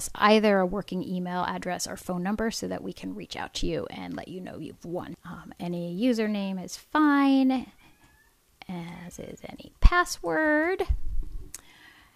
us either a working email address or phone number so that we can reach out to you and let you know you've won. Um, any username is fine, as is any password.